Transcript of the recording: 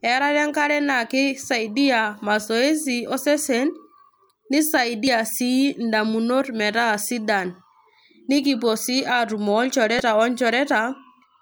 earata enkare naa kisaidia masoesi osesen nisaidia sii indamunot metaa sidan .nikipuo sii atumo olchoreta ,olchoreta